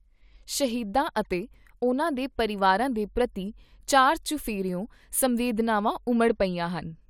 ਸ਼ਹੀਦਾਂ ਅਤੇ ਉਨ੍ਹਾਂ ਦੇ ਪਰਿਵਾਰਾਂ ਦੇ ਪ੍ਰਤੀ ਚਾਰ ਚੁਫੇਰਿਓਂ ਸੰਵੇਦਨਾਵਾਂ ਉਮੜ ਪਈਆਂ ਹਨ।